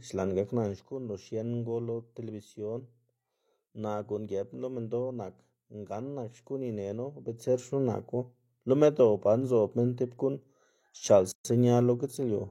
xlaꞌn gaknan xkuꞌn lo xien ngol lo televisión, naꞌ guꞌn gëpná lo minndoꞌ nak, ngan nak xkuꞌn inenu bitser xnu naku, lo medoꞌ ba nzoꞌb minn tib guꞌn xchaꞌl señal lo gitslyu,